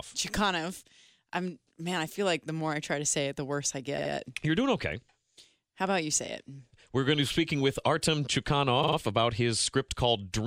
Chukanov. I'm man, I feel like the more I try to say it, the worse I get. You're doing okay. How about you say it? We're going to be speaking with Artem Chukanov about his script called